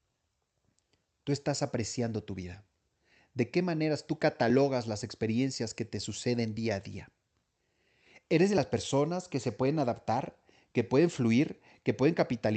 tú estás apreciando tu vida? ¿De qué maneras tú catalogas las experiencias que te suceden día a día? ¿Eres de las personas que se pueden adaptar que pueden fluir, que pueden capitalizar,